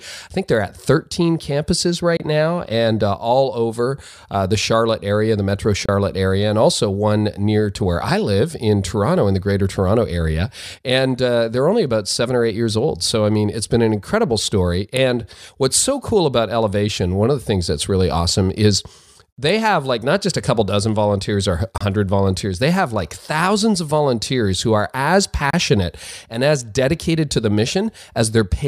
I think they're at 13 campuses right now and uh, all over uh, the Charlotte area, the metro Charlotte area, and also one near to where I live in Toronto, in the greater Toronto area. And uh, they're only about seven or eight years old. So, I mean, it's been an incredible story. And what's so cool about Elevation, one of the things that's really awesome is they have like not just a couple dozen volunteers or 100 volunteers they have like thousands of volunteers who are as passionate and as dedicated to the mission as their